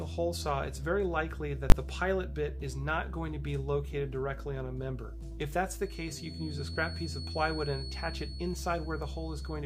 a hole saw, it's very likely that the pilot bit is not going to be located directly on a member. If that's the case, you can use a scrap piece of plywood and attach it inside where the hole is going to